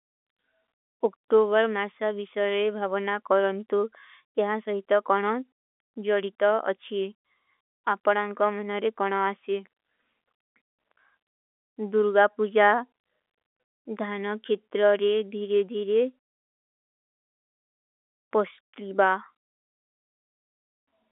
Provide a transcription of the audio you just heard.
ଉକ୍ଟୋବର ମାସା ଵିଷଯରେ ଭାଵନା କରନତୋ ଯହାଂ ସହିତ କନନ ଜଡୀତ ଅଚ୍ଛୀ। ଆପଡାନ କମନରେ କନନ ଆଶେ। ଦୁର୍ଗା ପୁଜା ଧାନ ଖିତ୍ରରେ ଧୀରେ ଧୀରେ ପସ୍ତିବା।